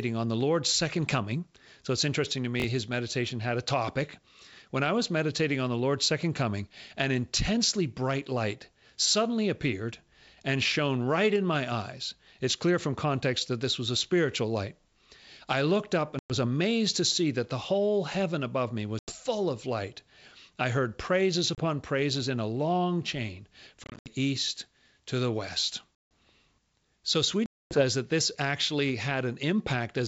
on the Lord's second coming, so it's interesting to me, his meditation had a topic. When I was meditating on the Lord's second coming, an intensely bright light suddenly appeared and shone right in my eyes. It's clear from context that this was a spiritual light. I looked up and was amazed to see that the whole heaven above me was full of light. I heard praises upon praises in a long chain from the east to the west. So Swedenborg says that this actually had an impact as